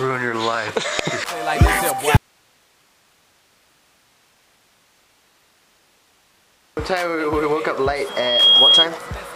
ruin your life. Let's What time we, we woke up late at what time?